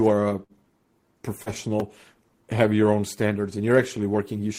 are a professional, have your own standards, and you're actually working, you